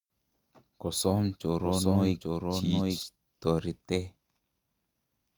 kosom choronoikchich torite